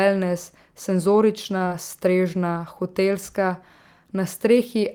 velnes, senzorična, strežna, hotelska, na strehi